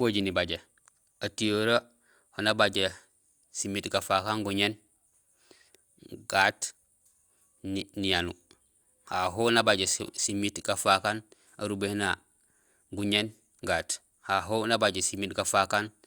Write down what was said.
gufojiir nibajé. Atiyoree ho nabajé simiit gafaak aan guñéén gaat niyanuur, ahu nabajé simiit gafaak aan arubahéén ha guñéén gaat, ahu nabajé simiit gafaak aan